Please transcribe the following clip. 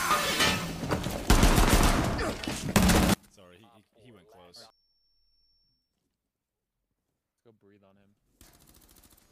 Sorry, he, he, ah, he went close. Let's go breathe on him. Prevent